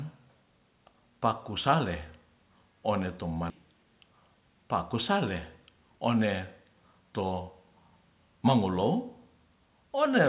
takusale one to manaiti pakusale one to momolou oneren